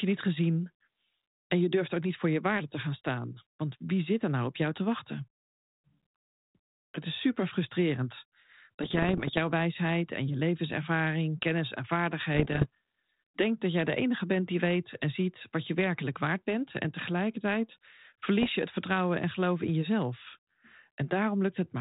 je niet gezien. En je durft ook niet voor je waarde te gaan staan, want wie zit er nou op jou te wachten? Het is super frustrerend dat jij met jouw wijsheid en je levenservaring, kennis en vaardigheden denkt dat jij de enige bent die weet en ziet wat je werkelijk waard bent en tegelijkertijd verlies je het vertrouwen en geloof in jezelf. En daarom lukt het mij,